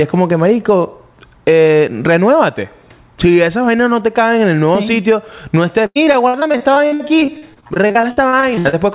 es como que, marico, eh, renuévate. Si esas vainas no te caen en el nuevo sitio, no estés, mira, guárdame esta vaina aquí, regala esa vaina, después